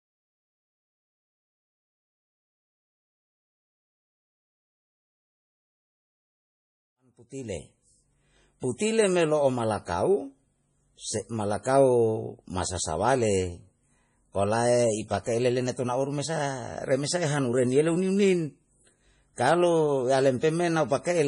lawan ahale'ete remesa kan rua, lawan lelene, lawan putile, putile me lo'o malakau, malakau masasawale, kolae ipake lelena tuna uru me saha, remesa ehanurenielu niu nin, kalu yalem pe me naupake